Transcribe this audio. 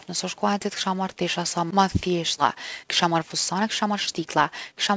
Nëse osht koha e nxeht’ kisha marrë tesha sa ma t’thjeshta t’holla. Kisha marrë fustana, kisha marrë shtiklla. Kisha